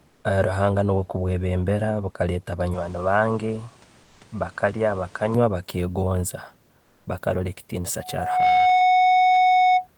ruhanga na'kubwembeera bukareta banywani bange bakalya, bakanywa, bakegoonza bakaroola ekitiniisa k'yaruhanga.